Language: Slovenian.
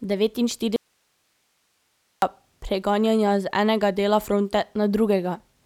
Devetinštirideset preganjanja z enega dela fronte na drugega.